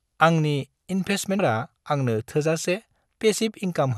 आंनि इन्भेस्टमेन्टफोरा आंनो थोजासे पेसिब इंकाम